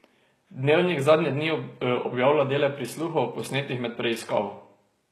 Dnevnik zadnje dni objavlja dele prisluhov, posnetih med preiskavo.